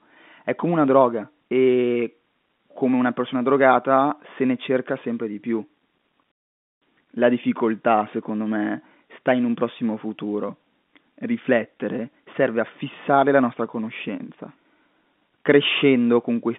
È come una droga e come una persona drogata se ne cerca sempre di più. La difficoltà, secondo me, sta in un prossimo futuro. Riflettere serve a fissare la nostra conoscenza. Crescendo con questi